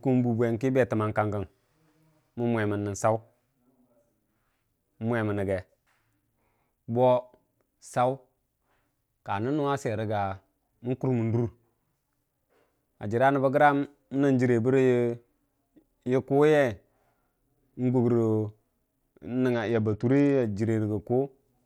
n'bubwenkə betəmmən mwemən nən tsau. bo tsaw ka nən nuwa swer rə mən kurmən dur jəra nəbbəg mənən jərre bərə yənk2wiyə